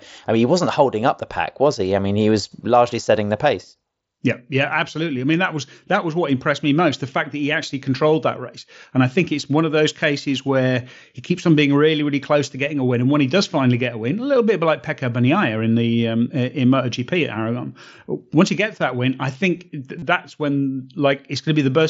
I mean, he wasn't holding up the pack, was he? I mean, he was largely setting the pace. Yeah, yeah, absolutely. I mean, that was that was what impressed me most—the fact that he actually controlled that race. And I think it's one of those cases where he keeps on being really, really close to getting a win. And when he does finally get a win, a little bit like Pecco Bagnaia in the um, uh, in MotoGP at Aragon, once he gets that win, I think that's when like it's going to be the bursting